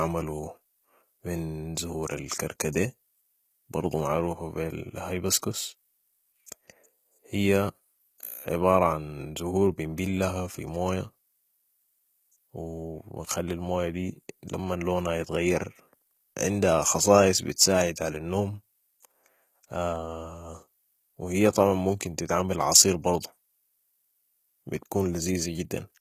بنعملو من زهور الكركدي برضو معروفة بالهيبسكس هي عبارة عن زهور بنبلها في موية و نخلي الموية دي لمن لونها يتغير عندها خصائص بتساعد علي النوم وهي طبعاً ممكن تتعمل عصير برضو و بتكون لزيزة جدا